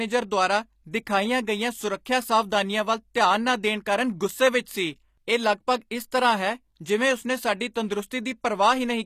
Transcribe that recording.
Manager ਦੁਆਰਾ ਦਿਖਾਈਆਂ ਗਈਆਂ ਸੁਰੱਖਿਆ ਸਾਵਧਾਨੀਆਂ ਵੱਲ ਧਿਆਨ ਨਾ ਦੇਣ ਕਾਰਨ ਗੁੱਸੇ ਵਿੱਚ ਸੀ। ਇਹ ਲਗਭਗ ਇਸ ਤਰ੍ਹਾਂ ਹੈ ਜਿਵੇਂ ਉਸ ਨੇ ਸਾਡੀ ਤੰਦਰੁਸਤੀ ਦੀ ਪਰਵਾਹ ਹੀ ਨਹੀਂ